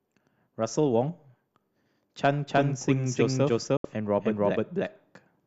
Russel Wong Chan Khun Sing Joseph and Robert Black